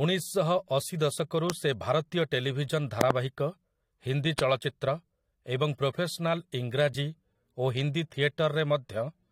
ଉଣେଇଶଶହଅଶି ଦଶକରୁ ସେ ଭାରତୀୟ ଟେଲିଭିଜନ୍ ଧାରାବାହିକ, ହିନ୍ଦୀ ଚଳଚ୍ଚିତ୍ର ଏବଂ ପ୍ରୋଫେସନାଲ୍ ଇଂରାଜୀ ଓ ହିନ୍ଦୀ ଥିଏଟରରେ ମଧ୍ୟ